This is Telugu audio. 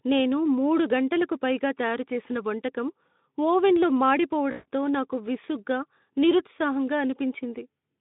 నేను మూడు గంటలకు పైగా తయారుచేసిన వంటకం ఓవెన్లో మాడిపోవడంతో నాకు విసుగ్గా, నిరుత్సాహంగా అనిపించింది.